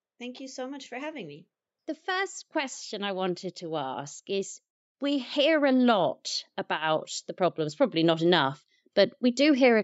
Thank you so much for having me. The first question I wanted to ask is we hear a lot about the problems, probably not enough, but we do hear